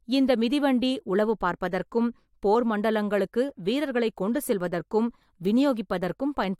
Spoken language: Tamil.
இந்த மிதிவண்டி உளவு பார்ப்பதற்கும், போர் மண்டலங்களுக்கு வீரர்களை கொண்டு செல்வதற்கும், விநியோகிப்பதற்கும்